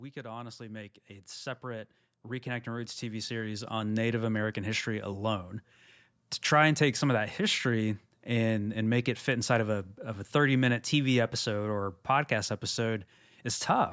we could honestly make a separate Reconnecting Roots TV series on Native American history alone to try and take some of that history and and make it fit inside of a of a 30 minute TV episode or podcast episode is tough